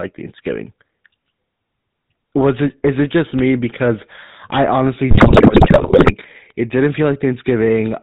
like Thanksgiving. Was it is it just me because I honestly don't even know. Like it didn't feel like Thanksgiving.